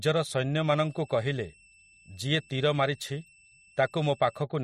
ନିଜର ସୈନ୍ୟମାନଙ୍କୁ କହିଲେ, ଯିଏ ତୀର ମାରିଛି, ତାକୁ ମୋ ପାଖକୁ